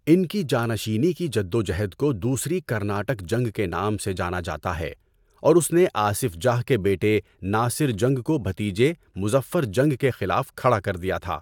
ان کی جانشینی کی جدوجہد کو دوسری کرناٹک جنگ کے نام سے جانا جاتا ہے اور اس نے آصف جاہ کے بیٹے ناصر جنگ کو بھتیجے مظفر جنگ کے خلاف کھڑا کر دیا تھا۔